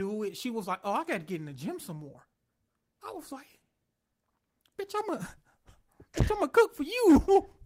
do it. She was like, oh, I gotta get in the gym some more. I was like, bitch, I'm a bitch, I'm gonna cook for you. I'm gonna